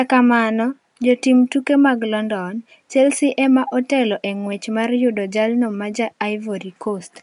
kamano, jotim tuke mag London Chelsea ema otelo e ng'wech mar yudo jalno ma Ja-Ivory Coast.